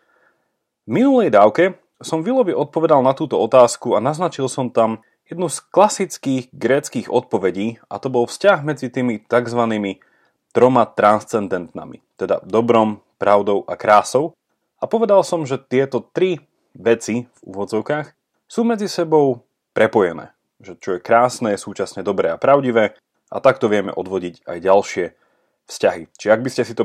V minulej dávke som Vilovi odpovedal na túto otázku a naznačil som tam jednu z klasických gréckých odpovedí a to bol vzťah medzi tými tzv. troma transcendentnami, teda dobrom, pravdou a krásou. A povedal som, že tieto tri veci v úvodzovkách sú medzi sebou prepojené že čo je krásne, je súčasne dobré a pravdivé a takto vieme odvodiť aj ďalšie vzťahy. Čiže ak by ste si to